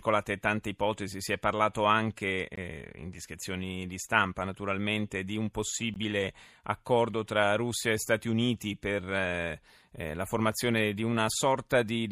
circolate tante ipotesi, si è parlato anche, eh, in discrezioni di stampa naturalmente, di un possibile accordo tra Russia e Stati Uniti per eh, eh la formazione di una sorta di,